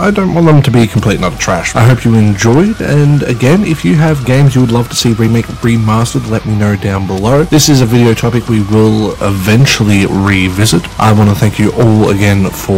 I don't want them to be complete and utter trash. I hope you enjoyed, and again, if you have games you would love to see remake remastered, let me know down below. This is a video topic we will eventually revisit. I want to thank you all again for